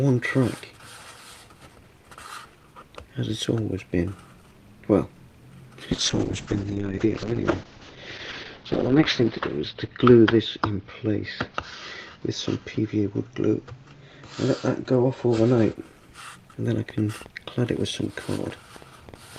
one track as it's always been. Well, it's always been the idea anyway. So the next thing to do is to glue this in place with some PVA wood glue let that go off overnight and then I can clad it with some card.